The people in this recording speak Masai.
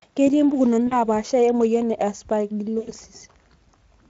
ketii pukunot napashaa emoyian e aspergillosis.